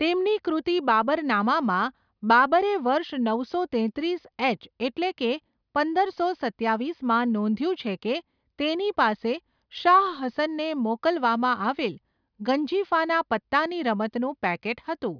તેમની કૃતિ બાબરનામામાં, બાબરે વર્ષ નવસો તેત્રીસ એચ એટલે કે પંદરસો સત્યાવીસમાં નોંધ્યું છે કે તેની પાસે શાહ હસનને મોકલવામાં આવેલ ગંજીફાના પત્તાની રમતનું પેકેટ હતું.